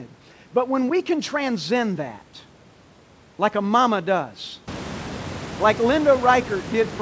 But when we can transcend that, like a mama does, like Linda Reichert did for